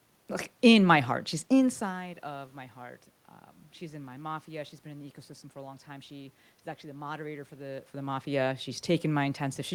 like in my heart. She's inside of my heart. Um, she's in my mafia. She's been in the ecosystem for a long time. She is actually the moderator for the for the mafia. She's taken my intensive. She's